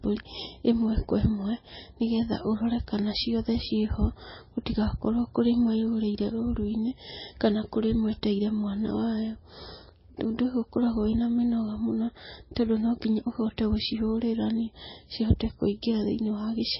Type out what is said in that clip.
mbũri ĩmwe kwa ĩmwe, nĩgetha ũrore kana ciothe ciĩho, gũtigakorwo kũrĩ ĩmwe yũrĩire rũru-inĩ, kana kũrĩ ĩmwe ĩteire mwana wayo. Ũndũ ũyũ ũkoragwo wĩna mĩnoga mũno, tondũ nonginya ũhote gũcihũra cihote kũingĩra thĩiniĩ wa